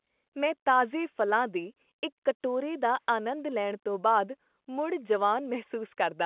ਮੈਂ ਤਾਜ਼ੇ ਫ਼ਲਾਂ ਦੇ ਇੱਕ ਕਟੋਰੇ ਦਾ ਆਨੰਦ ਲੈਣ ਤੋਂ ਬਾਅਦ ਮੁੜ ਜਵਾਨ ਮਹਿਸੂਸ ਕਰਦਾ